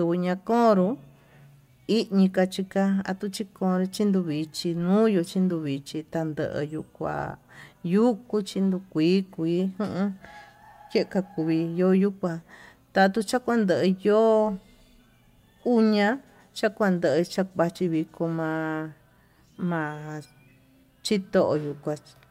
kuvuu ña'a konró iñii kachika atuu chikon chinuvichi no'o yuu chinduvichí tandoyu kuá yuku chino kui kui keka kuvii yuyukua, tando tachan ken yo'ó uña'a chakuando yuku yiko ma'a ma chitoyo kua